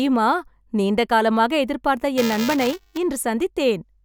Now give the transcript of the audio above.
தெரியுமா! நீண்டகாலமாக எதிர்பார்த்த என் நண்பனை இன்று சந்தித்தேன்